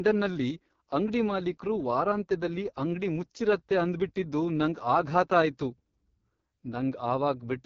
ಲಂಡನ್ನಲ್ಲಿ ಅಂಗ್ಡಿ ಮಾಲೀಕ್ರು ವಾರಾಂತ್ಯದಲ್ಲಿ ಅಂಗ್ಡಿ ಮುಚ್ಚಿರತ್ತೆ ಅಂದ್ಬಿಟಿದ್ದು ನಂಗ್ ಆಘಾತ ಆಯ್ತು! ನಂಗ್ ಅವಾಗ್ ಬಿಟ್ರೆ